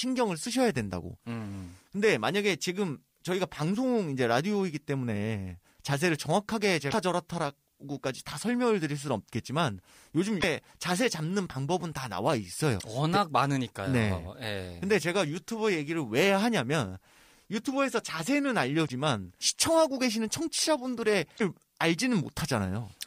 신경을 쓰셔야 된다고. 음. 근데 만약에 지금 저희가 방송 이제 라디오이기 때문에 자세를 정확하게 제가 저렇다라고까지 다 설명을 드릴 수는 없겠지만 요즘 자세 잡는 방법은 다 나와 있어요. 워낙 근데, 많으니까요. 네. 예. 근데 제가 유튜브 얘기를 왜 하냐면 유튜브에서 자세는 알려주지만 시청하고 계시는 청취자분들의 알지는 못하잖아요.